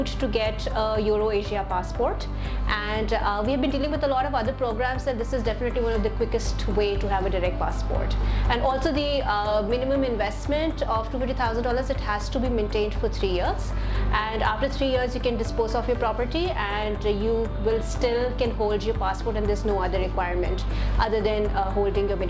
to get a Euro Asia passport. And uh, we have been dealing with a lot of other programs and this is definitely one of the quickest way to have a direct passport. And also the uh, minimum investment of $250,000, it has to be maintained for three years. And after three years, you can dispose of your property and you will still can hold your passport and there's no other requirement other than uh, holding your